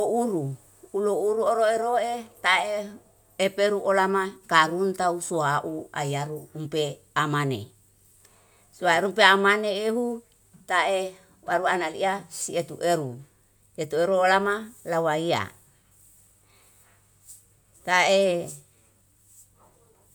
ulouru uloure oro eroe tae eperu olama karunta suau ayaru umpe amane. Suwarumpe amane ehu tae waru analia sietu eru, etu oralama lawaiya. Tae